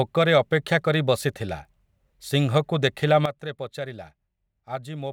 ଭୋକରେ ଅପେକ୍ଷା କରି ବସିଥିଲା, ସିଂହକୁ ଦେଖିଲାମାତ୍ରେ ପଚାରିଲା, ଆଜି ମୋ